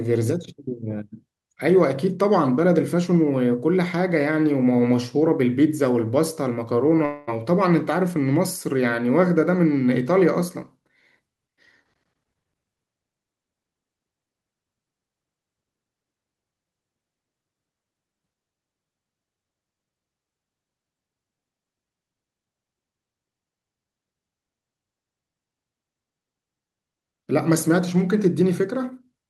فيرزاتشي ايوه اكيد طبعا بلد الفاشون وكل حاجه يعني ومشهوره بالبيتزا والباستا المكرونه وطبعا انت عارف ان مصر يعني واخده ده من ايطاليا اصلا لا ما سمعتش ممكن تديني فكره